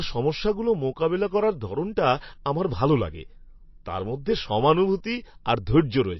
সমস্যাগুলো মোকাবিলা করার ধরনটা আমার ভালো লাগে। তাঁর মধ্যে সমানুভূতি আর ধৈর্য